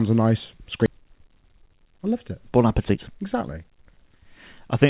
are nice. Screams I loved it. Bon appetit. Exactly. I think